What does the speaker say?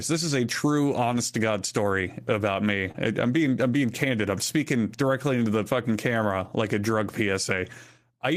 This is a true, honest to god story about me. I, am being I'm being candid. I'm speaking directly into the fucking camera like a drug PSA. I